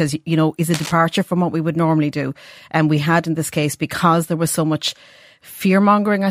as you know, is a departure from what we would normally do, and we had in this case because there was so much fear mongering, I